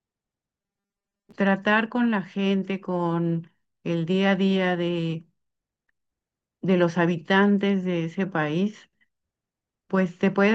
tratar con la gente, con el día a día de, de los habitantes de ese país pues te puede